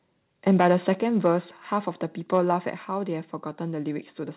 and by the second verse half the people laughed at how they have forgotten the lyrics to the